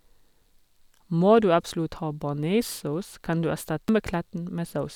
Må du absolutt ha bearnéssaus, kan du erstatte rømmeklatten med saus.